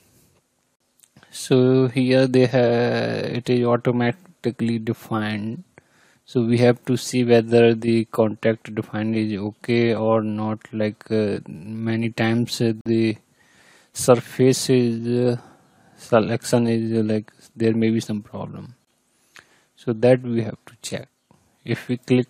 so here they have it is automatically defined so we have to see whether the contact defined is okay or not like uh, many times uh, the surface is uh, selection is uh, like there may be some problem so that we have to check if we click